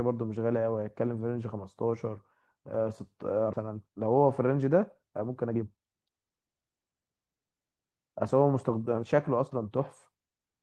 برضو مش غالي قوي هيتكلم في رينج 15 آه، ست- آه، مثلا لو هو في الرينج ده آه، ممكن اجيبه اصل هو مستخدم شكله اصلا تحفه